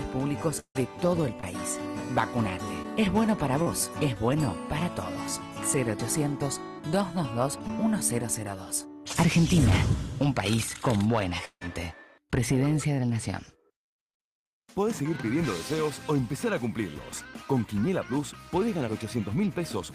públicos de todo el país. Vacunate. Es bueno para vos, es bueno para todos. 0800 222 1002 Argentina, un país con buena gente. Presidencia de la Nación. Podés seguir pidiendo deseos o empezar a cumplirlos. Con Quiniela Plus podés ganar 800 mil pesos